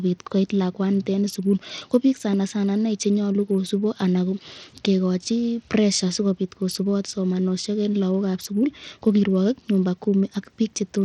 koit lakwaniton sukul ,ko bik sanasana chenyalu kosubot anan kikochin pressure asikobit kosubot somanosyek eng lakokab sukul ko kirwakik, nyumba kumi ak bik